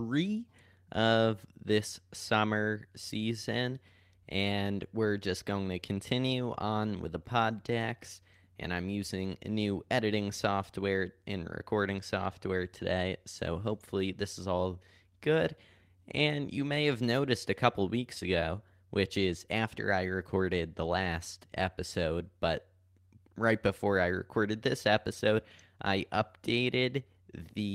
three of this summer season. And we're just going to continue on with the pod decks. And I'm using new editing software and recording software today. So hopefully, this is all good. And you may have noticed a couple weeks ago, which is after I recorded the last episode, but right before I recorded this episode, I updated the